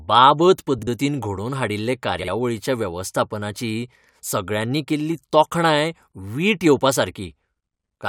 बाबत पद्दतीन घडोवन हाडिल्ले कार्यावळीच्या वेवस्थापनाची सगळ्यांनी केल्ली तोखणाय वीट येवपासारकी,